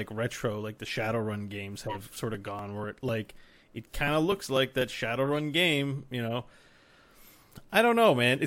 retro, like the Shadowrun games have sort of gone, where it like it kind of looks like that Shadowrun game, you know? I don't know, man.